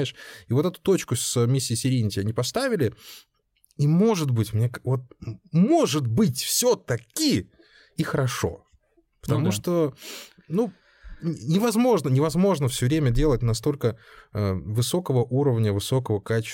И вот эту точку с э, миссией Сиринити они поставили, и может быть, мне вот может быть все-таки и хорошо. Потому ну, да. что, ну, невозможно, невозможно все время делать настолько э, высокого уровня, высокого качества